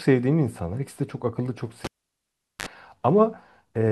sevdiğim insanlar. İkisi de çok akıllı, çok zeki Ama